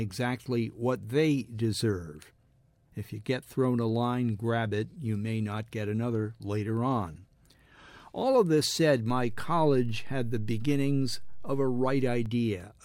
exactly what they deserve? If you get thrown a line, grab it. You may not get another later on. All of this said, my college had the beginnings of a right idea.